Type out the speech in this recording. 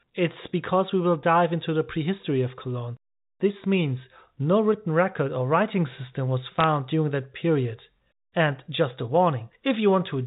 It's because we will dive into the prehistory of Cologne. This means no written record or writing system was found during that period. And just a warning, if you want to